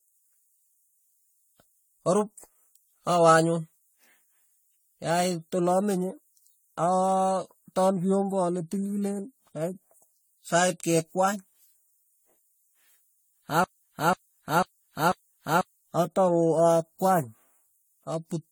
korup awe anyun, yait olamenye ataan vyombo ale tililen, yait sait kekwany atau akwany,